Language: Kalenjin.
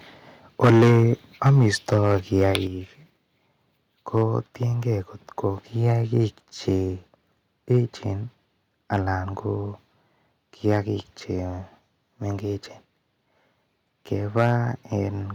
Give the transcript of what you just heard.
Ole amishtoi kiag'ik kotienge kele kiag'ik che echen anan ko kiag'ik chemengechen, kebaa